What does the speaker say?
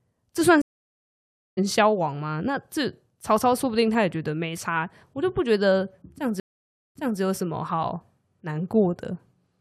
这算消亡吗？那这曹操说不定他也觉得没差，我就不觉得这样子有什么好难过的。